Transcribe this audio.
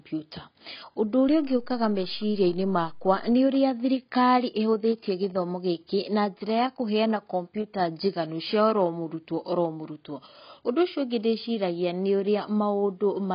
kompyuta. Ũndũrĩa ũngĩ ũkaga meciria-inĩ makwa nĩ ũrĩa thirikari ĩhũthĩtie gĩthomo gĩkĩ na njĩra ya kũheana kompyuta njiganu cia oro mũrutwo oro mũrutwo. Ũndũ ũcio ũngĩ ndĩciragia nĩ ũrĩa maũndũ